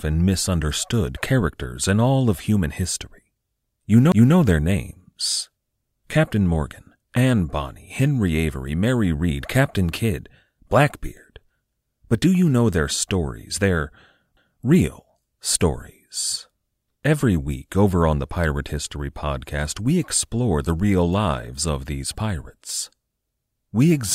often misunderstood characters in all of human history. You know their names Captain Morgan, Anne Bonny, Henry Avery, Mary Read, Captain Kidd, Blackbeard but do you know their stories, their real stories? Every week over on the Pirate History Podcast, we explore the real lives of these pirates. We